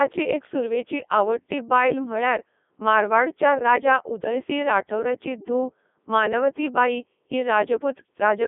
ताची एक सुर्वेची आवडटी बायल म्हळ्यार मारवाडच्या राजा उदयसिंह राठौराची धूव मानवती बाई ही राजपूत